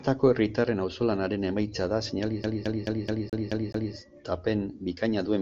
Bertako herritarren auzolanaren emaitza da seinaleztapen bikaina duen